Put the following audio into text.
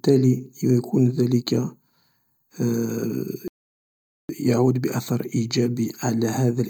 بالتالي يكون ذلك يعود بأثر ايجابي على هذا